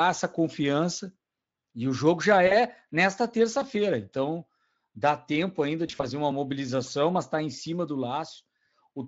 essa confiança. E o jogo já é nesta terça-feira, então dá tempo ainda de fazer uma mobilização, mas está em cima do laço. O